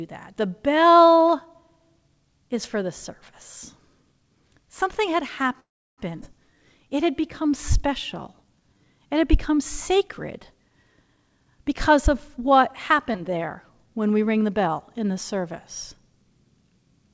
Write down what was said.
that. The bell is for the service. Something had happened it had become special, it had become sacred because of what happened there when we ring the bell in the service.